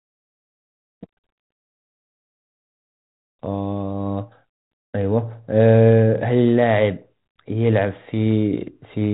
آه، أيوة آه، هل اللاعب يلعب في في